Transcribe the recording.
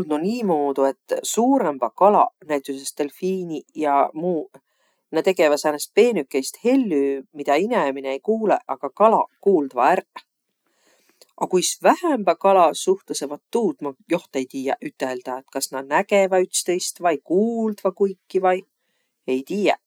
kuuldnuq niimuudu, et suurõmbaq kalaq, näütüses delfiiniq ja muuq, nä tegeväq säänest peenükeist hellü, midä inemine ei kuulõq, aga kalaq kuuldvaq ärq. A kuis vähämbäq kalaq suhtlõsõq, vat tuud ma joht ei tiiäq üteldäq. Kas nä nägeväq ütstõist vai kuuldvaq kuiki vai. Ei tiiäq.